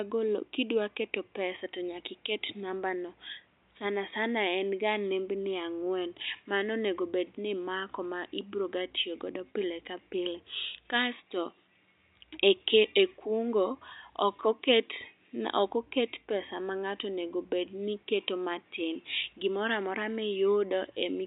kidwa keto pesa tonyaki ket pesano. Sanasana en ga nembni ang'wen mano onego bed ni i mako ma ibro ga tiyo godo pile ka pile . Kasto e ke e kungo okoket okoket pesa ma ngato onego bed ni keto matin gimoramora miyudo